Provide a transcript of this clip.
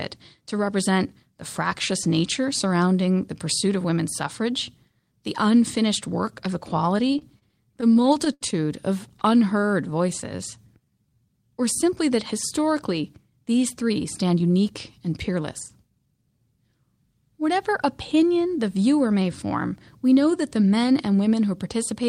to represent the fractious nature surrounding the pursuit of women's suffrage, the unfinished work of equality, the multitude of unheard voices, or simply that historically these three stand unique and peerless. Whatever opinion the viewer may form, we know that the men and women who participated